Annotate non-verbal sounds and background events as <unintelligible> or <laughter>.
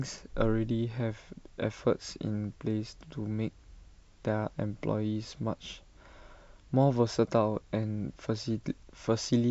already have efforts in place to make their employees much more versatile and <unintelligible> facilitate